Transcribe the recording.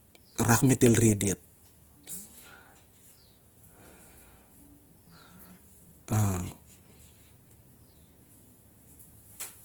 drak me't el wot tat dit. Ah!